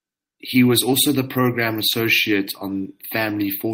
He was also the Programme Associate on "Family